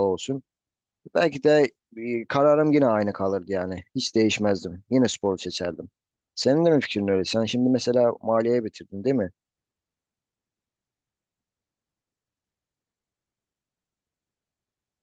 olsun. Belki de e, kararım yine aynı kalırdı yani. Hiç değişmezdim. Yine spor seçerdim. Senin de mi fikrin öyle? Sen şimdi mesela maliye bitirdin değil mi?